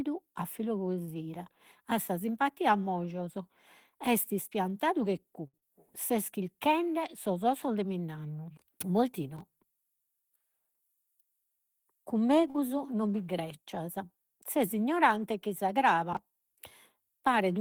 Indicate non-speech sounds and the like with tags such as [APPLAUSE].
a filu 'e cosire, at sa simpatia a moscios, est ispiantadu che cuccu. Ses chirchende sos ossos de minnannu [NOISE] cun megus no bi [UNINTELLIGIBLE] ses ignorante chei sa craba, paret